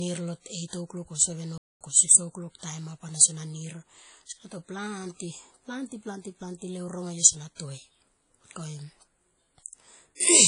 nir lo eigth oclock or seven oclock or six oclock time up ana sona nir sona to planti, planti, planti, planti leuro anga yosona toi koyu